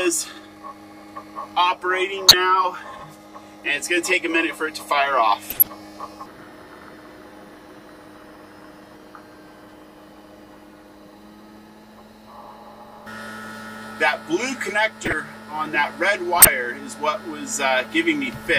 is operating now and it's gonna take a minute for it to fire off. That blue connector on that red wire is what was uh, giving me